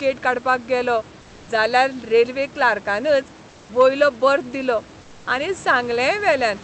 ticket काडपाक गेलों, जाल्यार रेल्वे क्लार्कानाच वयलो बर्थ दिलो, आनी सांगलेंय वेल्यान,